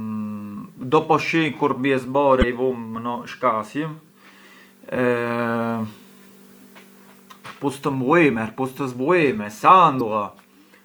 doposcì kur bie zbora i vumë mëno shkasjëm, këpucë të mbillme, këpucë të zbillme, sandulla,